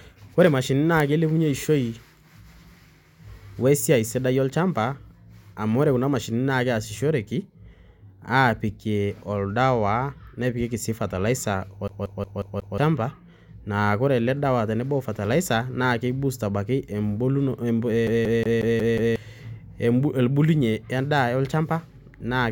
Ore imashinini naa keilepunye eishoi wesiai sidai olchamba amu ore kuna mashinini naa keasishoreki apikie oldawa, nepikieki sii fertilizer olchamba, naa kore ele dawa tenebo fertilizer naa keiboost abaiki embu embu embulunye endaa olchamba, naa